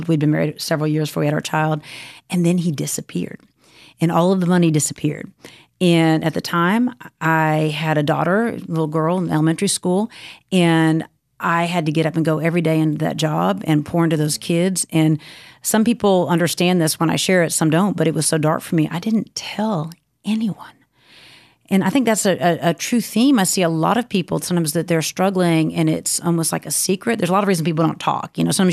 We'd been married several years before we had our child, and then he disappeared, and all of the money disappeared. And at the time, I had a daughter, a little girl in elementary school, and I had to get up and go every day into that job and pour into those kids. And some people understand this when I share it, some don't, but it was so dark for me. I didn't tell anyone. And I think that's a, a, a, true theme. I see a lot of people sometimes that they're struggling and it's almost like a secret. There's a lot of reasons people don't talk. You know, sometimes